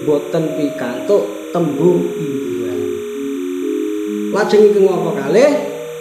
boten pikantuk tembung imbuan lajengi ke ngopo kali